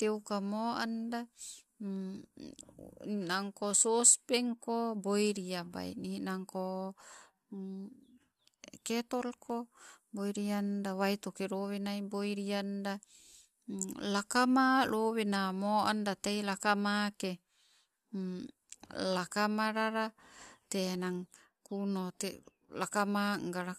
teuka mo anda, ninang ko sospen ko boiliabai ninangko ketol go boilianda, waitoke lowenai boli anda, lakama lowenai mooo anda tei lakamake laka malala te enang kuunoo te lakama nga laka